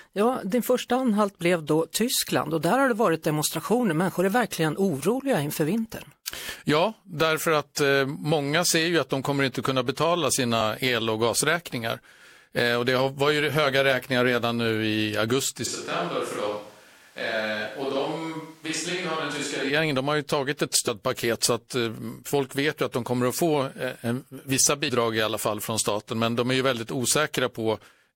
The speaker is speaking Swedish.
Ja, din första anhalt blev då Tyskland och där har det varit demonstrationer. Människor är verkligen oroliga inför vintern. Ja, därför att eh, många ser ju att de kommer inte kunna betala sina el och gasräkningar. Eh, och det var ju höga räkningar redan nu i augusti, september för dem. Eh, och de Visserligen har den tyska regeringen de har ju tagit ett stödpaket så att eh, folk vet ju att de kommer att få eh, vissa bidrag i alla fall från staten men de är ju väldigt osäkra på